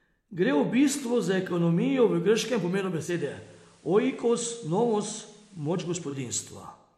Gre v bistvu za ekonomijo v grškem pomenu besede, oikos nomos, moč gospodinjstva?